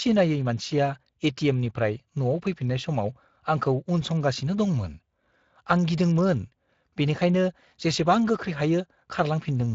सिनायै मानसिया ए.टि.एम.निफ्राय न'आव फैफिन्नाय समाव आंखौ उनसंगासिनो दंमोन। आं गिदोंमोन, बेनिखायनो जेसेबां गोख्रै हायो, खारलांफिन्दोंमोन।